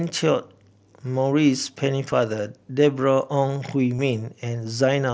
Lancelot Maurice Pennefather Deborah Ong Hui Min and Zainal